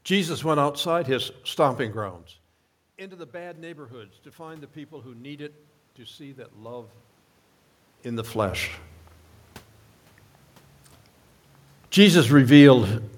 Jesus went outside his stomping grounds, into the bad neighborhoods to find the people who need it to see that love in the flesh. Jesus revealed